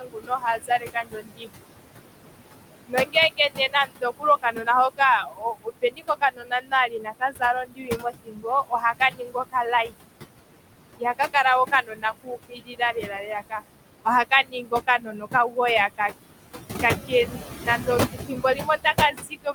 nguka ohe azaleka ndje ondiwi, nongele opuna ike okanona ndele inaka zalekwa ondiwi mothingo ohaka ningi okalayi, ihaka kala okanona kuukilila lela ka, ohaka ningi okanona oka goya nande thimbo limwe otaka zi ike